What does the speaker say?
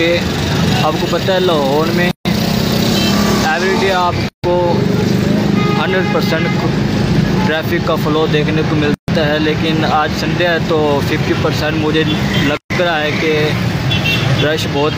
आपको पता है लाहौर में एवरीडे आपको 100 परसेंट ट्रैफिक का फ़्लो देखने को मिलता है लेकिन आज संडे है तो 50 परसेंट मुझे लग रहा है कि रश बहुत